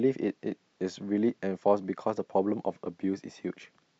if IT is really enforced because the problem of abuse is huge